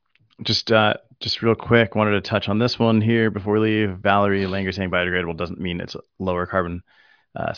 just uh, just real quick, wanted to touch on this one here before we leave. Valerie Langer saying biodegradable doesn't mean it's lower carbon uh,